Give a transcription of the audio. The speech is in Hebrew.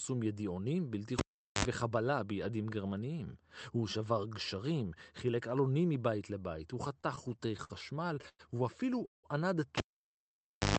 ידיעונים בלתי וחבלה ביעדים גרמניים. הוא שבר גשרים, חילק עלונים מבית לבית, הוא חתך חוטי חשמל, והוא אפילו ענד טלאי